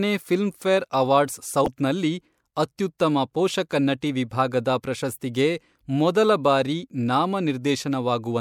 Filmfare awards ಸೌತ್ನಲ್ಲಿ, ಅತ್ಯುತ್ತಮ ಪೋಷಕ ನಟಿ ವಿಭಾಗದ ಪ್ರಶಸ್ತಿಗೆ ಮೊದಲ ಬಾರಿ ನಾಮನಿರ್ದೇಶನವಾಗುವಂತೆ